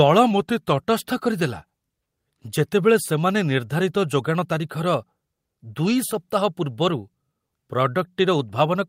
ଦଳ ମୋତେ ତଟସ୍ଥ କରିଦେଲା, ଯେତେବେଳେ ସେମାନେ ନିର୍ଦ୍ଧାରିତ ଯୋଗାଣ ତାରିଖର ୨ ସପ୍ତାହ ପୂର୍ବରୁ ପ୍ରଡ଼କ୍ଟଟିର ଉଦ୍ଭାବନ